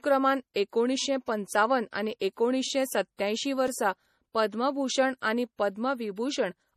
अनुक्रमान एकुणीश्शें पंचावन आनी एकुणीश्शें सत्त्यांयशीं वर्सा पद्मभूषण आनी पद्मविभूषण